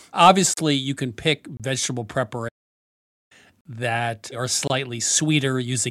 Obviously, you can pick vegetable preparations that are slightly sweeter. Use a